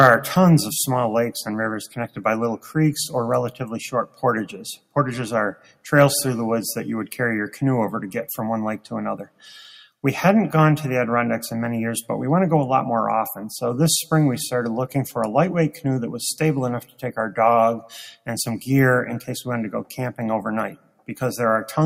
are tons of small lakes and rivers connected by little creeks or relatively short portages. Portages are trails through the woods that you would carry your canoe over to get from one lake to another. We hadn't gone to the Adirondacks in many years, but we want to go a lot more often. So this spring we started looking for a lightweight canoe that was stable enough to take our dog and some gear in case we wanted to go camping overnight because there are tons